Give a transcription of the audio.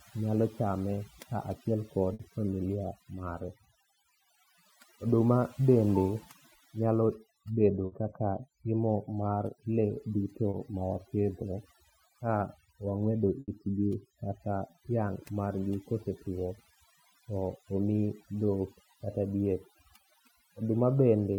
nyalo chame kaachiel kod familia mare. Oduma bende nyalo bedo kaka chiemo mar lee duto mawapidho, ka wang'wedo itgi kata tiang' margi kosetuwo, to omi dhok kata diek. Oduma bende